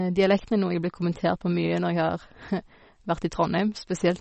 Dialekten er noe jeg er blitt kommentert på mye når jeg har vært i Trondheim, spesielt